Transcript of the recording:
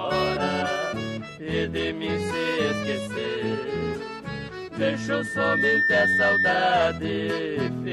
embora e de mim se esquecer. Deixou somente a saudade